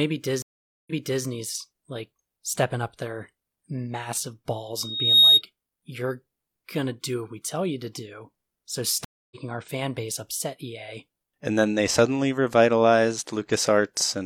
maybe Disney's like stepping up their massive balls and being like, You're gonna do what we tell you to do, so stop making our fan base upset EA. And then they suddenly revitalized LucasArts